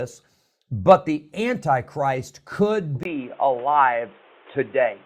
this, but the Antichrist could be alive today